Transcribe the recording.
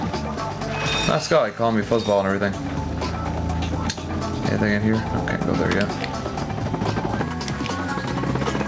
Nice ah, guy calling me fuzzball and everything. Anything in here? I can't go there yet.